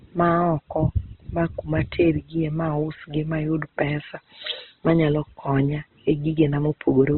ma oko, ma kuma atergi e ma ausgi mayud pesa manyalo konya e gigena mopogore